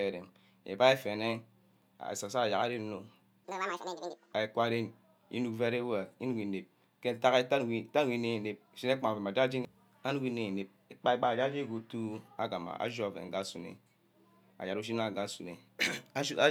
irear erem. Euai ari fene asasor ari igurga ari nno- inep nga ari mang ifeme inep-inep ari vwa ren, inuck very well, inucki inep ke ntack iteh anuggi inep-inep ishineh gba ouen mma jeni ajeni anughi inep-inep, igbai-bai jena jeni utu agama ashi ouen ngee asuneh, ayard ushid ewe nga asunor,